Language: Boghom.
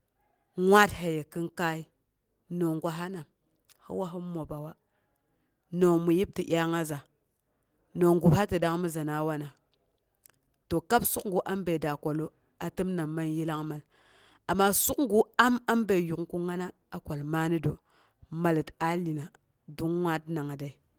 waarsaye kinkai nooh gwahanam, siwa sin mobawa, ni nooh muyib ti dyangnga za, ni nooh gubsa ti dangmizana wana to kab suk gu am bəi da-kwallu a təm nan man yillang mal, aama suk gu am, am bəi yuking ko ngana kwal mannətru mallet a lyna don, waat nangngətre